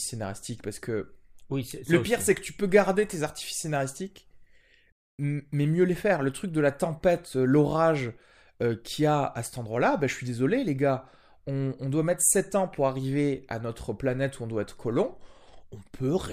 scénaristiques parce que. le pire, c'est que tu peux garder tes artifices scénaristiques, mais mieux les faire. Le truc de la tempête, euh, l'orage qui euh, qu'il y a à cet endroit-là, bah, je suis désolé, les gars. On, on, doit mettre 7 ans pour arriver à notre planète où on doit être colon. On peut